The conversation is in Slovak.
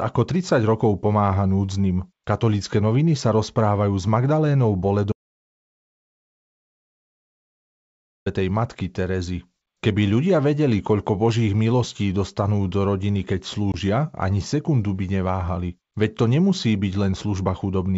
ako 30 rokov pomáha núdznym. Katolícke noviny sa rozprávajú s Magdalénou Boledovičovou, svätej matky Terezy. Keby ľudia vedeli, koľko Božích milostí dostanú do rodiny, keď slúžia, ani sekundu by neváhali. Veď to nemusí byť len služba chudobným.